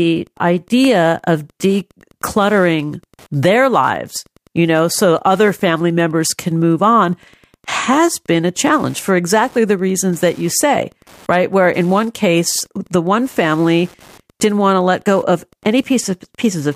the idea of decluttering their lives, you know, so other family members can move on has been a challenge for exactly the reasons that you say, right? Where in one case, the one family didn't want to let go of any piece of pieces of